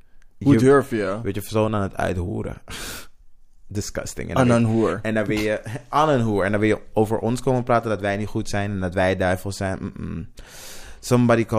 Hoe durf je? bent je, zoon aan het uithoeren. Disgusting. En een hoer. En dan wil je aan een hoer. En dan wil je over ons komen praten dat wij niet goed zijn en dat wij duivels zijn. Somebody call